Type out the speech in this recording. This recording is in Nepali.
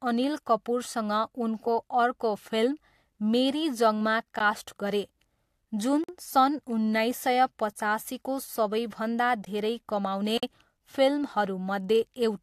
अनिल कपुरसँग उनको अर्को फिल्म मेरी जंगमा कास्ट गरे, जुन सन् उन्नाइस सय पचासीको सबैभन्दा धेरै कमाउने फिल्महरूमध्ये